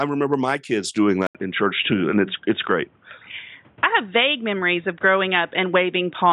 remember my kids doing that in church too, and it's it's great. I have vague memories of growing up and waving palms.